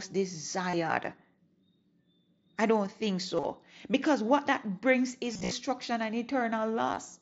desired. I don't think so. Because what that brings is destruction and eternal loss.